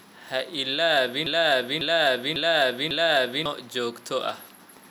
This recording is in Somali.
Ha iloobin joogto ah.